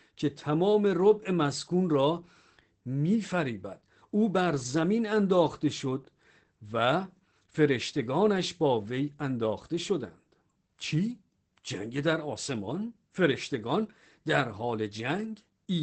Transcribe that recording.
که تمام ربع مسکون را میفریبد او بر زمین انداخته شد و فرشتگانش با وی انداخته شدند چی؟ جنگ در آسمان؟ فرشتگان در حال جنگ؟